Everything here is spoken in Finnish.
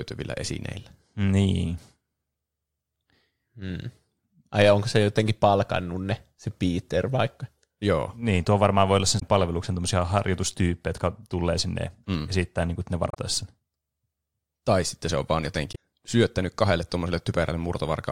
löytyvillä esineillä. Niin. Hmm. Ai onko se jotenkin palkannut ne, se Peter vaikka? Joo. Niin, tuo varmaan voi olla sen palveluksen harjoitustyyppejä, jotka tulee sinne mm. esittää, niin kuin, ne varastaisi sen tai sitten se on vaan jotenkin syöttänyt kahdelle tuommoiselle typerälle murtovarkaalle